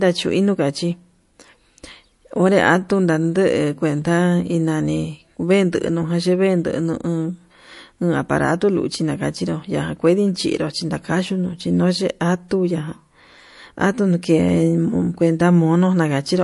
kachiunu nachí, onre atuu nandu kuenta inanni ventunu jan chín ventunu uun nuu naparatu luchí nachinró nda kueyi chindu chi nakayun, chinuche atuya atun ke'e kuenta mono nakachinro